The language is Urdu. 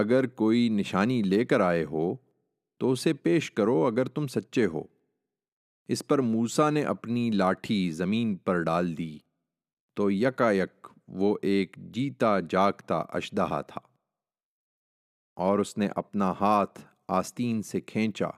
اگر کوئی نشانی لے کر آئے ہو تو اسے پیش کرو اگر تم سچے ہو اس پر موسا نے اپنی لاٹھی زمین پر ڈال دی تو یکا یک وہ ایک جیتا جاگتا اشدہا تھا اور اس نے اپنا ہاتھ آستین سے کھینچا